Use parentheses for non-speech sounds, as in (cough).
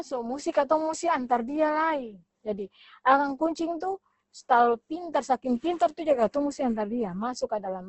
musti katong musti antar dia lai, jadi akang kuncing tu, su talalu pintar saking (noise) pintar tu jadi katong musti antar dia maso ka dalam